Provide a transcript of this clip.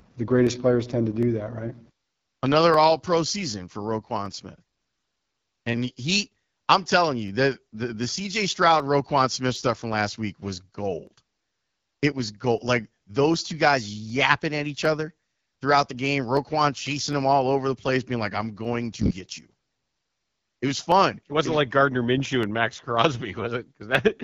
the greatest players tend to do that, right? Another all pro season for Roquan Smith. And he, I'm telling you, the, the, the CJ Stroud, Roquan Smith stuff from last week was gold. It was gold. Like those two guys yapping at each other throughout the game. Roquan chasing them all over the place, being like, I'm going to get you. It was fun. It wasn't it was, like Gardner Minshew and Maxx Crosby, was it? Because that